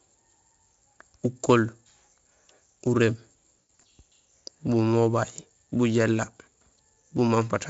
ukool, uréém, bumobay, bujéél, bumampatang.